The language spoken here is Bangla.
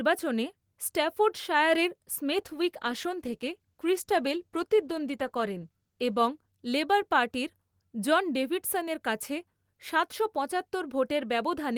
নির্বাচনে স্ট্যাফোর্ডশায়ারের স্মেথউইক আসন থেকে ক্রিস্টাবেল প্রতিদ্বন্দ্বিতা করেন এবং লেবার পার্টির জন ডেভিডসনের কাছে সাতশো পঁচাত্তর ভোটের ব্যবধানে